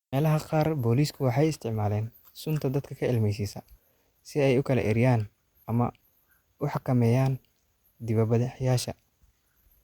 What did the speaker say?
Meelaha qaar, boolisku waxay isticmaaleen sunta dadka ka ilmeysiisa si ay u kala eryaan ama u xakameeyaan dibadbaxayaasha.